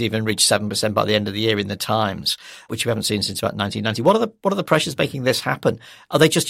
even reach seven percent by the end of the year in the Times, which we haven't seen since about 1990. What are the what are the pressures making this happen? Are they just